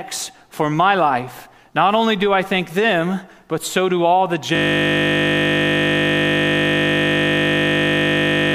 necks for my life, not only do I thank them, but so do all the Gentile